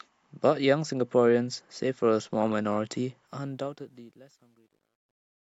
but young Singaporeans save for A small minority are undoubtedly less hungry than our predecessors